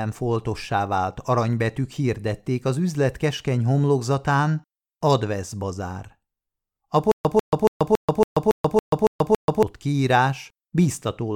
foltossá vált aranybetűk hirdették az üzlet keskeny homlokzatán Advesz bazár. A poros kiírás bíztatólag